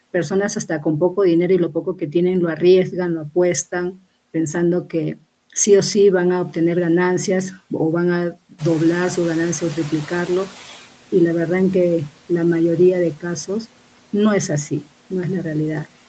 personas hasta con poco dinero y lo poco que tienen lo arriesgan, lo apuestan, pensando que sí o sí van a obtener ganancias o van a doblar su ganancia o triplicarlo y la verdad en que la mayoría de casos no es así, no es la realidad.